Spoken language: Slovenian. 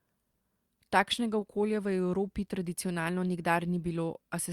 Takšnega okolja v Evropi tradicionalno nikdar ni bilo, a se